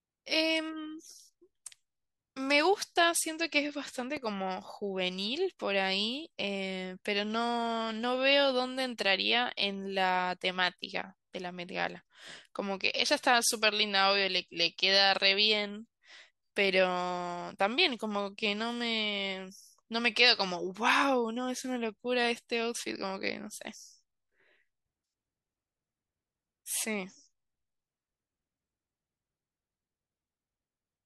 Em, Me gusta, siento que es bastante como juvenil por ahí, eh, pero no, no veo dónde entraría en la temática de la Met Gala. Como que ella está súper linda, obvio, le, le queda re bien, pero también como que no me, no me quedo como, wow, no, es una locura este outfit, como que no sé. Sí,